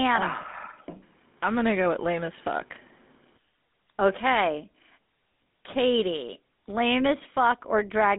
Anna. Ah. I'm going to go with Lame as Fuck. Okay. Katie, Lame as Fuck or Drag